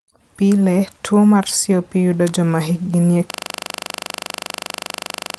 Pile, tuo mar COP yudo joma hikgi nie